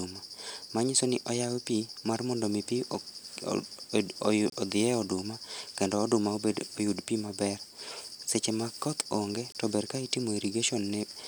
oduma, manyiso ni oyao pii mar mondo pii odhie e oduma, kendo oduma oyud pii maber. seche makoth onge, to ber ka itimo irrigaiton ne